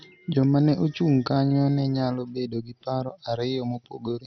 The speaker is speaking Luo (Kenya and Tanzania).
Joma ne ochung' kanyo ne nyalo bedo gi paro ariyo mopogore.